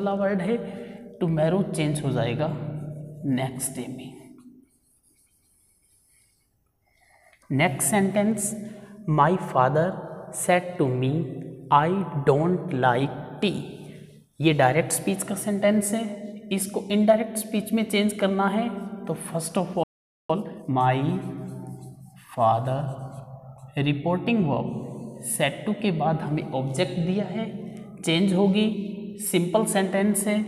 word है tomorrow change हो जाएगा नेक्स्ट डे में next sentence my father said to me I don't like tea ये direct speech का sentence है इसको इनडायरेक्ट स्पीच में चेंज करना है तो first of all my father reporting verb said to के बाद हमें ऑब्जेक्ट दिया है चेंज होगी सिंपल सेंटेंस है